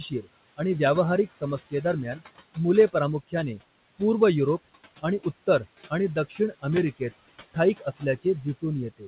आणि व्यावहारिक समस्येदरम्यान, मुले प्रामुख्याने पूर्व युरोप आणि उत्तर आणि दक्षिण अमेरिकेत स्थायिक असल्याचे दिसून येते.